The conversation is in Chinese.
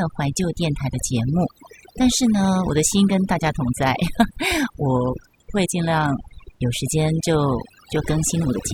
的怀旧电台的节目。但是呢，我的心跟大家同在，我会尽量有时间就就更新我的节